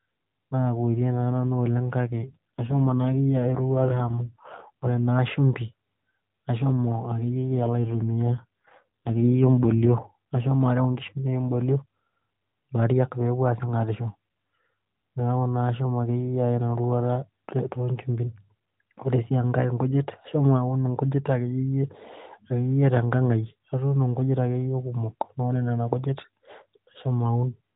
naakwetie naanu oleng kake ashomo aya erishata amu ore naa sumbi ashomo aitumiya akeyiei imbolio ashomo areu inkishu imbolie peepuo aasing'atisho ashomo akeyie aya ina roruata ore sii enkae inkujit ashomo aun inkujit akeyie tengang aai atuuno akeyie inkujit kumok naa ore nena kujit ashomo aaun